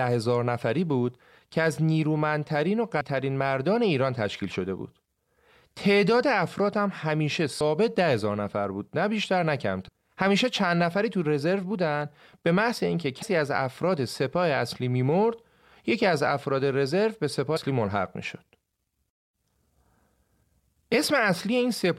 هزار نفری بود که از نیرومندترین و قویترین مردان ایران تشکیل شده بود تعداد افراد هم همیشه ثابت ده هزار نفر بود نه بیشتر نه کمتر همیشه چند نفری تو رزرو بودن به محض اینکه کسی از افراد سپاه اصلی میمرد یکی از افراد رزرو به سپاه اصلی ملحق میشد اسم اصلی این سپاه